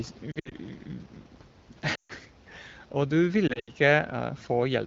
vis vil Og du ville ikke få